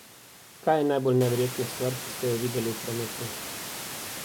Kaj je najbolj neverjetna stvar, ki ste jo videli v prometu?